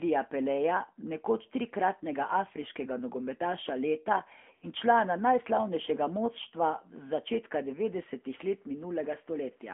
Peleja, nekoč trikratnega afriškega nogometaša leta in člana najslavnejšega moštva z začetka devetdesetih let minulega stoletja.